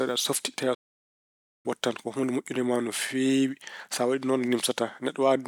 tawi aɗa softi, so tawi a waɗ tan. Ko huunde moƴƴude e ma no feewi. So waɗi ɗum noon a nimsataa. Neɗ-